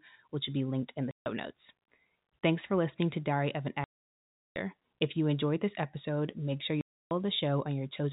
which will be linked in the notes. Thanks for listening to Diary of an Ex Major. If you enjoyed this episode, make sure you the show on your chosen